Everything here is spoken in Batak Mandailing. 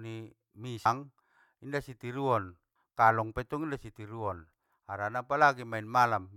ni misang, inda si tiruon, kalong pettong inda sitiruon, harana palagi main malam